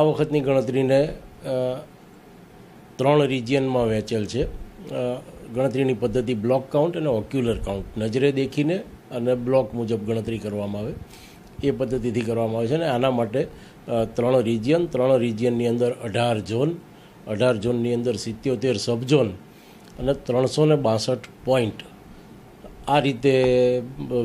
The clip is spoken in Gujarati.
વખતની ગણતરીને ત્રણ રિજિયનમાં વહેંચેલ છે ગણતરીની પદ્ધતિ બ્લોક કાઉન્ટ અને ઓક્યુલર કાઉન્ટ નજરે દેખીને અને બ્લોક મુજબ ગણતરી કરવામાં આવે એ પદ્ધતિથી કરવામાં આવે છે અને આના માટે ત્રણ રિજિયન ત્રણ રિજિયનની અંદર અઢાર ઝોન અઢાર ઝોનની અંદર સિત્યોતેર સબઝોન અને ત્રણસો ને બાસઠ પોઈન્ટ આ રીતે